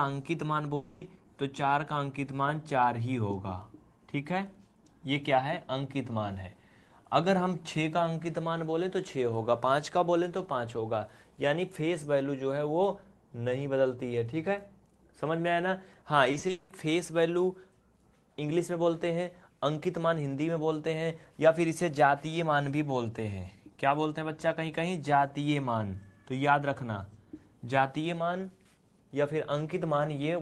अंकित मान तो चार का अंकित मान चार ही होगा ठीक है ये क्या है अंकित मान है अगर हम छः का अंकित मान बोलें तो छः होगा पाँच का बोलें तो पाँच होगा यानी फेस वैल्यू जो है वो नहीं बदलती है ठीक है समझ में आया ना हाँ इसे फेस वैल्यू इंग्लिश में बोलते हैं अंकित मान हिंदी में बोलते हैं या फिर इसे जातीय मान भी बोलते हैं क्या बोलते हैं बच्चा कहीं कहीं जातीय मान तो याद रखना जातीय मान या फिर अंकित मान ये